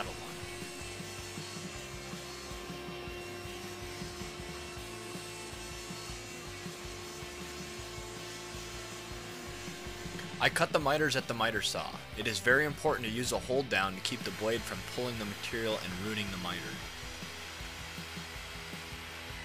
line. I cut the miters at the miter saw. It is very important to use a hold down to keep the blade from pulling the material and ruining the miter.